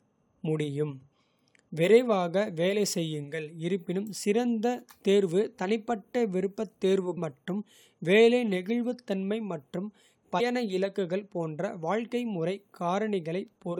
முடியும். விரைவாக வேலை செய்யுங்கள் இருப்பினும். சிறந்த தேர்வு தனிப்பட்ட விருப்பத்தேர்வுகள் மற்றும் வேலை. நெகிழ்வுத்தன்மை மற்றும் பயண இலக்குகள் போன்ற. வாழ்க்கை முறை காரணிகளைப்